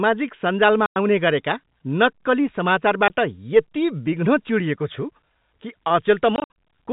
सामाजिक सञ्जालमा आउने गरेका नक्कली समाचारबाट यति बिघ्न चिढिएको छु कि अचेल त म